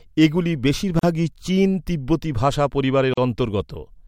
এগুলি বেশিরভাগই চীন তিব্বতি ভাষা পরিবারের অন্তর্গত।